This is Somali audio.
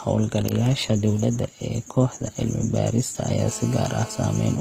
la-hawlgalayaasha dowladda ee kooxda cilmi-baarista ayaa si gaar ah saameyn